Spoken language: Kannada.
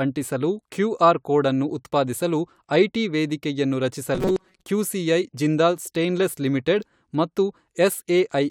ಅಂಟಿಸಲು ಕ್ಯೂಆರ್ ಕೋಡ್ ಅನ್ನು ಉತ್ಪಾದಿಸಲು ಐಟಿ ವೇದಿಕೆಯನ್ನು ರಚಿಸಲು ಕ್ಯೂಸಿಐ ಜಿಂದಾಲ್ ಸ್ಟೈನ್ಲೆಸ್ ಲಿಮಿಟೆಡ್ ಮತ್ತು ಎಸ್ಎಐಎಲ್